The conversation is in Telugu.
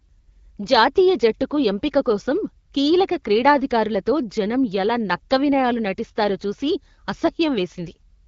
జాతీయ జట్టుకు ఎంపిక కోసం కీలక క్రీడాధికారులతో జనం ఎలా నక్క వినయాలు నటిస్తారో చూసి అసహ్యం వేసింది.